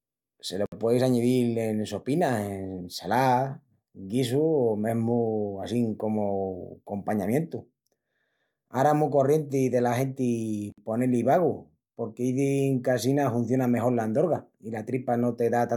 Se lo pueis añidil en sopinas, ensalás, guisus o mesmu assín comu compañamientu. Ara es mu corrienti dela genti poné-li bagus porqu'izin qu'assina hunciona mejol l'andorga i la tripa no te da